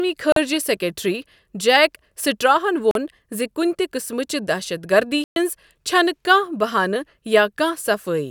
خارجہ secretary Jack سٹراہَن ووٚن زِ کنہِ تہ قٕسمٕچہِ دہشت گردی ہنز چھَنہٕ کانٛہہ بہانہٕ یا کانٛہہ صفٲیی۔